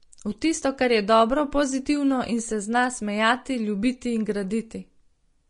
V tisto, kar je dobro, pozitivno in se zna smejati, ljubiti in graditi.